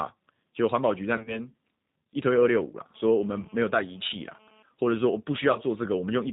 发。结果环保局在那边一推二六五了，说我们没有带仪器啦，或者说我不需要做这个，我们用一